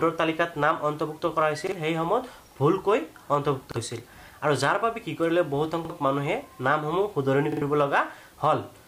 ভোটৰ তালিকাত নাম অন্তৰ্ভুক্ত কৰা হৈছিল সেই সময়ত ভুলকৈ অন্তৰ্ভুক্ত হৈছিল আৰু যাৰ বাবে কি কৰিলে বহুত সংখ্যক মানুহে নামসমূহ শুধৰণি কৰিব লগা হ'ল